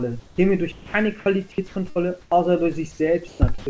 käme durch keine Qualitätskontrolle, außer durch sich selbst natürlich.